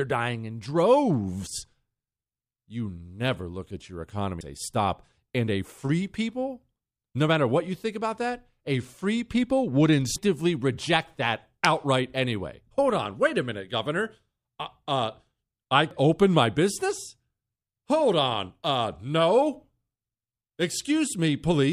dying in droves, you never look at your economy say stop. And a free people, no matter what you think about that, a free people would instinctively reject that outright anyway. Hold on, wait a minute, governor. Uh, uh I can't open my business? Hold on. Uh no. Excuse me, police.